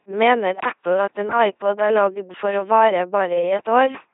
Mener Apple at en iPod er lagd for å vare bare i ett år?